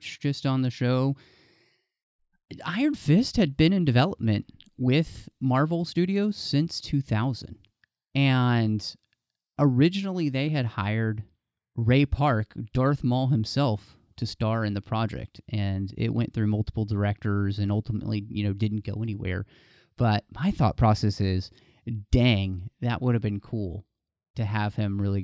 just on the show iron fist had been in development with marvel studios since 2000 and originally they had hired Ray Park, Darth Maul himself, to star in the project, and it went through multiple directors and ultimately, you know, didn't go anywhere. But my thought process is, dang, that would have been cool to have him really